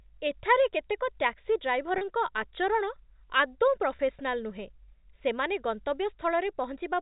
ଏଠାରେ କେତେକ ଟ୍ୟାକ୍ସି ଡ୍ରାଇଭରଙ୍କ ଆଚରଣ ଆଦୌ ପ୍ରଫେସନାଲ୍ ନୁହଁ, ସେମାନେ ଗନ୍ତବ୍ୟସ୍ଥଳରେ ପହଞ୍ଚିବା